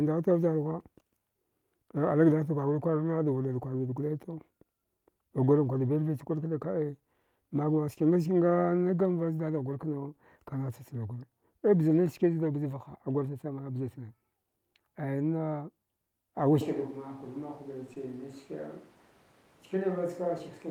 ndauta vjarnukghwa ghigh ali gdass cha kwargorikwarna daurada warwiwud gole to baghurankwa da birvichgurankwa kda ai magumag ski nachske nganagamva zdadaghgur kana kanahcha chna kura ibza nachke zuda bzavaha agur chachama bza chana aya na aya wiskada mahguri mahwuda chnachske chkaniva ska sih skina kwargura